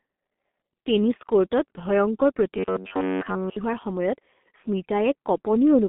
tennis কৰ্টত ভয়ংকৰ প্ৰতিপক্ষৰ মুখামুখি হোৱাৰ সময়ত স্মিতাই এক কঁপনিৰ